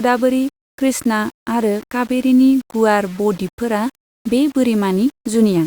ग'दावरी, कृष्णा आरो काबेरीनि गुवार ब द्वीपफोरा बे बोरिमानि जुनिया।